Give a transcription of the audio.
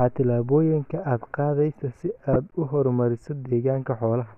tillaabooyinka aad qaadaysaa si aad u horumariso deegaanka xoolaha?